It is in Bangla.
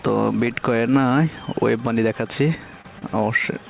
তো বিট কয়েন না ওয়েব মানি দেখাচ্ছি অবশ্যই